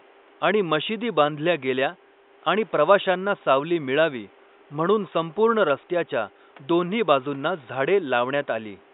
आणि मशिदी बांधल्या गेल्या आणि प्रवाशांना सावली मिळावी म्हणून संपूर्ण रस्त्याच्या दोन्ही बाजूंना झाडे लावण्यात आली.